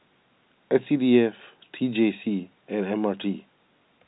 S C D F T J C and M R G